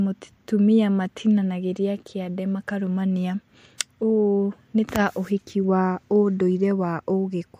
mũtumia matinagia kĩande makarũmania. Ũyũ nĩta ũhiki wa ũndũire wa ũgĩkũyũ.